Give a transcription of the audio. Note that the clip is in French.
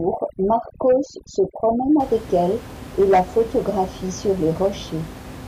jour, Marcos se promène avec elle et la photographie sur les rochers.